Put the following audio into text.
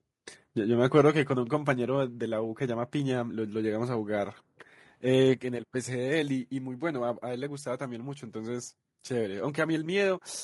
Yo, yo me acuerdo que con un compañero de la U que se llama Piña, lo, lo llegamos a jugar eh, en el PC de él y, y muy bueno, a, a él le gustaba también mucho, entonces chévere. Aunque a mí el miedo,